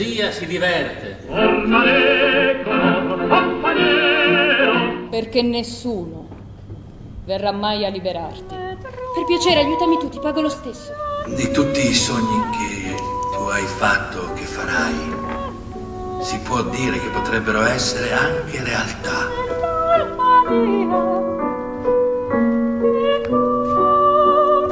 si diverte. Perché nessuno verrà mai a liberarti. Per piacere, aiutami tu, ti pago lo stesso. Di tutti i sogni che tu hai fatto, o che farai, si può dire che potrebbero essere anche realtà.